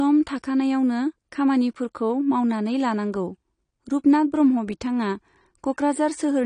सम थाखानायावनो खामानिफोरखौ मावनानै लानांगौ। रुपनाथ ब्रह्म बिथाङा क'क्राझार सोहोरनि